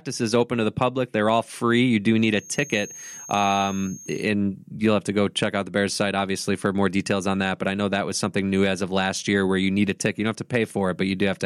practices open to the public. They're all free. You do need a ticket, um, and you'll have to go check out the Bears site, obviously, for more details on that. But I know that was something new as of last year, where you need a ticket. You don't have to pay for it, but you do have to